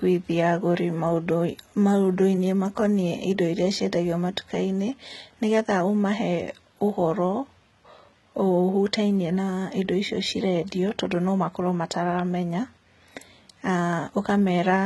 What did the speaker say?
kũiguithia agũri maũndũ maũndũ-inĩ makoniĩ indo iria ciendagio matuka-inĩ, nĩ getha ũmahe ũhoro ũhutainie na indo icio cirendio, tondũ no makorwo mataramenya, aah ũkamera